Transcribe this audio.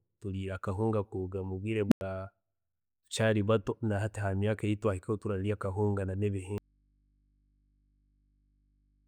turiire akahunga kuruga mubwiire tukyaari bato nahati hamyaaka eyi twahikaho turarya akahunga n'ebihimba, yakwaata